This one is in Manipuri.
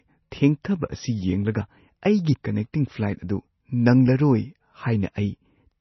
ꯊꯦꯡꯊꯕ ꯑꯁꯤ ꯌꯦꯡꯂꯒ ꯑꯩꯒꯤ ꯀꯟꯅꯦꯛꯇꯤꯡ ꯐ꯭ꯂꯥꯏꯠ ꯑꯗꯨ ꯅꯪꯂꯔꯣꯏ ꯍꯥꯏꯅ ꯑꯩ